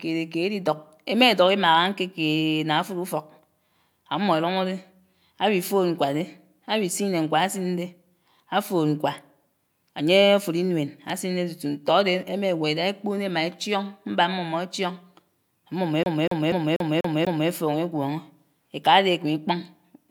kere kere erí dók, èma èdók imà añkékèèèèd na afòrò ufók, ammó erungó dé, áwí fòòd ñkwa de, áwí sínnè ñkwa ásindé, áfòòd ñkwa, ányé fòrò inuen ásine tutu ntó áde èma ègwó ídagá ékponò éma échioñg, mbà mmómó échioñg, mmómó éfuñgó égwóñó. Eká áde ákemíkpoñ